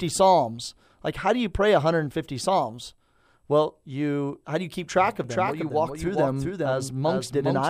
Psalms. Like, how do you pray 150 Psalms? Well, you how do you keep track of them? Well, you walk through them as monks did in